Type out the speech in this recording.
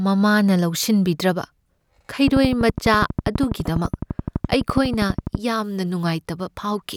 ꯃꯃꯥꯅ ꯂꯧꯁꯤꯟꯕꯤꯗ꯭ꯔꯕ ꯈꯩꯔꯣꯏ ꯃꯆꯥ ꯑꯗꯨꯒꯤꯗꯃꯛ ꯑꯩꯈꯣꯏꯅ ꯌꯥꯝꯅ ꯅꯨꯡꯉꯥꯏꯇꯕ ꯐꯥꯎꯈꯤ